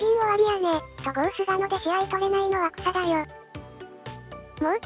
人終わりやね、とゴースガノで試合取れないのは草だよ。もう巨